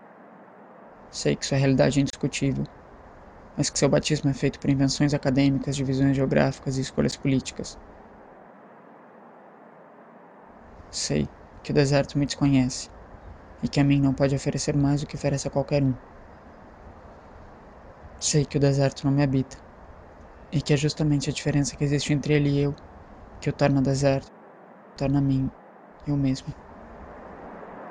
Sei que sua é realidade é indiscutível, mas que seu batismo é feito por invenções acadêmicas, divisões geográficas e escolhas políticas. Sei que o deserto me desconhece e que a mim não pode oferecer mais do que oferece a qualquer um. Sei que o deserto não me habita e que é justamente a diferença que existe entre ele e eu que o torna deserto, torna mim eu mesmo.